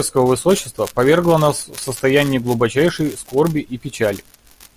Высочества повергло нас в состояние глубочайшей скорби и печали.